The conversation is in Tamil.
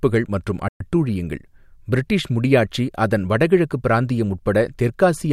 இழப்புகள் மற்றும் அட்டூழியங்கள், பிரிட்டிஷ் முடியாட்சி அதன் வடகிழக்கு பிராந்தியம் உட்பட தெற்காசியா